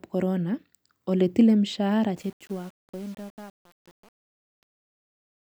corona: Ole tile mshahara chechwak kandoik ab Afrika siko baryee